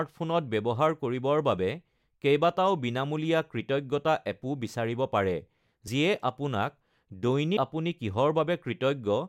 স্মাৰ্টফোনত ব্যৱহাৰ কৰিবৰ বাবে কেইবাটাও বিনামূলীয়া কৃতজ্ঞতা এপো বিচাৰিব পাৰে, যিয়ে আপোনাক দৈনিক আপুনি কিহৰ বাবে কৃতজ্ঞ